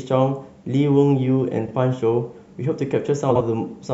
Cheong Lee Wung Yew and Pan Shou we hope to capture some of them some